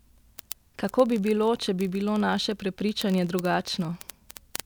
Kako bi bilo, če bi bilo naše prepričanje drugačno?